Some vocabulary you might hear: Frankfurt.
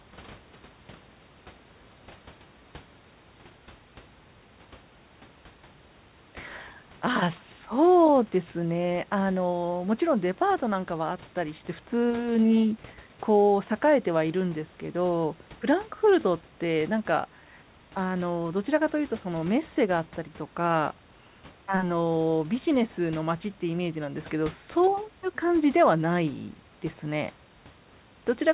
あ、そうですね。あの、もちろんデパートなんかはあったりして、普通に、こう、栄えてはいるんですけど、フランクフルトって、なんか、あの、どちらかというと、そのメッセがあったりとか、あの、ビジネスの街ってイメージなんですけど、そういう感じではないですね。どちら